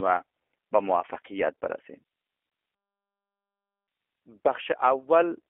و با موفقیت برسین بخش اول